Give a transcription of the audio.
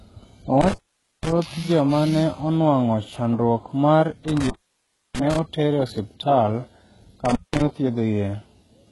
owacho thoth joma ne onuang'o chandruok mar oter e osiptal othiedhgie